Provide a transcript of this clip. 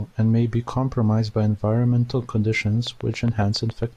and may be compromised by environmental conditions which enhance